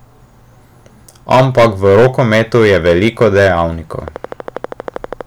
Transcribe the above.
Ampak v rokometu je veliko dejavnikov.